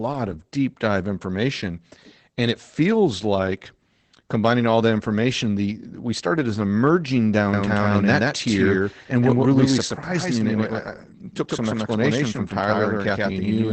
lot of deep dive information. And it feels like combining all that information, the we started as a merging downtown in that tier. And what really surprised me, and it, it uh, took some explanation from Tyler and Kathy and you